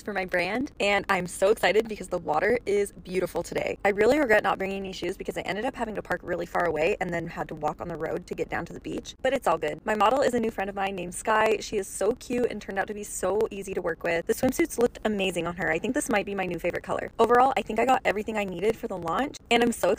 for my brand, and I'm so excited because the water is beautiful today. I really regret not bringing any shoes because I ended up having to park really far away and then had to walk on the road to get down to the beach, but it's all good. My model is a new friend of mine named Sky. She is so cute and turned out to be so easy to work with. The swimsuits looked amazing on her. I think this might be my new favorite color. Overall, I think I got everything I needed for the launch, and I'm so